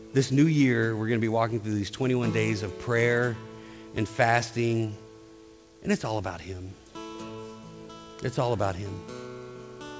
this new year, we're going to be walking through these 21 days of prayer and fasting, and it's all about Him. It's all about Him.